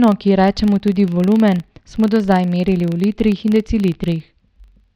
ki ji rečemo tudi volumen, smo do zdaj merili v litrih in decilitrih.